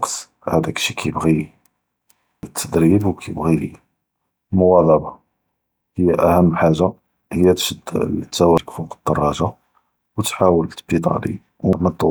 דאק שאי’ כיבג’י אלתר’יב ו כיבג’י אלמואאז’בה, היא אהם חאגה היא תשרד אלתוואזון דיאלכ פ’וק אלדראגה ו ת’ח’אול תבידאלי ו מדורש